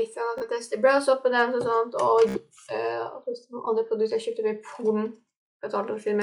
litt at jeg tester browse på dem og sånt, og eh, noen andre produkter jeg kjøpte ved Polen. Betalte for film,